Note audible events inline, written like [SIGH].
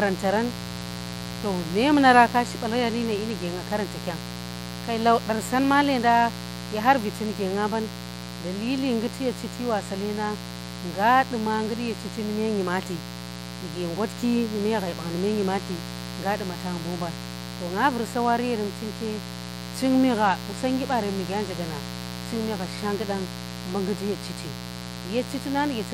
karantaran [NOISE] memunara ka shi balar ya nine dyi nuge na karanta kyang kai laudar san ma leendang ye har vitinu ge nga mban dalili nguti ye chiti wa sa leedang ngga duma ngut ye chiti nu me nyimatli nu ge ngwatki nume ghai bang nu me nyimatli ngga duma tang mbu mban. to nga vur sawari yerem chin ke, cing mi gha qusonnggi barem nu gya nje gaana, [NOISE] chiti ye chiti nang nu ge